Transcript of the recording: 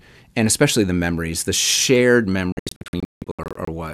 and especially the memories, the shared memories between people are, are what